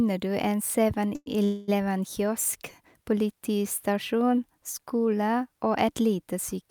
du en 7-eleven kiosk, politistasjon, skole og et lite